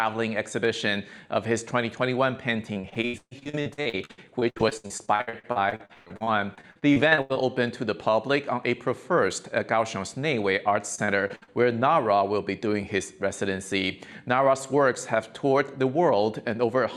traveling exhibition of his 2021 painting, Hazy Humid Day, which was inspired by Taiwan. The event will open to the public on April 1st at Kaohsiung's Neiwei Arts Center, where Nara will be doing his residency. Nara's works have toured the world, and over